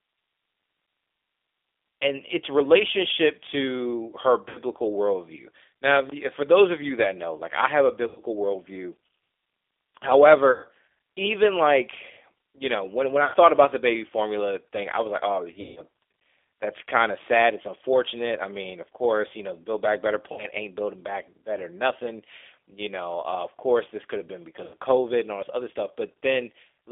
and its relationship to her biblical worldview. Now, for those of you that know, like I have a biblical worldview. However, even like you know, when when I thought about the baby formula thing, I was like, oh, you know, that's kind of sad. It's unfortunate. I mean, of course, you know, Build Back Better plan ain't building back better nothing. You know, uh, of course, this could have been because of COVID and all this other stuff. But then